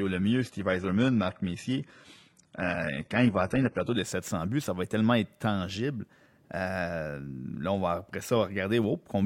Lemieux, Steve Eiserman, Marc Messier, euh, quand il va atteindre le plateau de 700 buts, ça va tellement être tangible. Euh, là, on va après ça regarder oh,